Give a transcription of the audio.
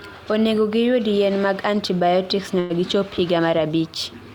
Onego giyud yien mag antibiotics nyaka gichop higa mar 5